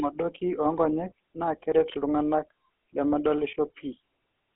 emodoki oo nkonyek naa keret iltungank lemedolisho pi